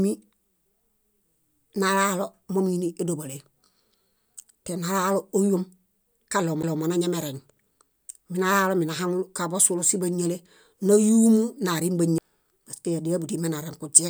nalaro mómuiniedoḃale, tenalalo óyom kaɭomonañamereŋ. Minalalomi nahaŋundo siġaḃosu báñiale náyuumu nárimbañale. Téyadilaḃudi minareŋ kuźieġen,